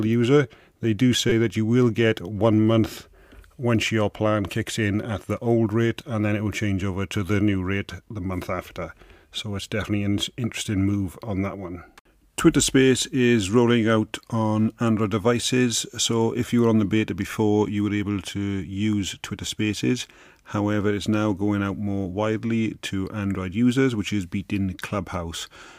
user, they do say that you will get one month once your plan kicks in at the old rate, and then it will change over to the new rate the month after. So it's definitely an interesting move on that one. Twitter Space is rolling out on Android devices, so if you were on the beta before, you were able to use Twitter Spaces. However, it's now going out more widely to Android users, which is beating Clubhouse.